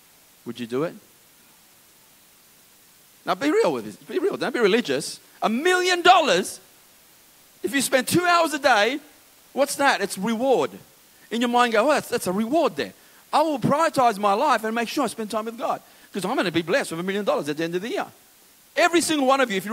Would you do it? Now be real with this. Be real. Don't be religious. A million dollars, if you spend two hours a day, what's that? It's reward. In your mind, go, oh, that's, that's a reward there. I will prioritize my life and make sure I spend time with God because I'm going to be blessed with a million dollars at the end of the year. Every single one of you, if you